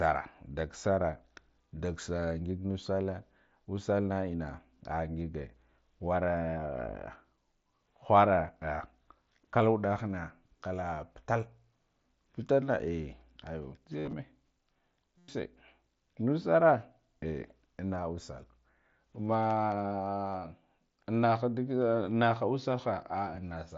daksare daksani ga nusale nusalna ina ah nige ware whara ah kal udahna kal putal putalna ehh ayo zhiyeme wuse nusara ehh inaasal maa anagha dd naha usalha a innasa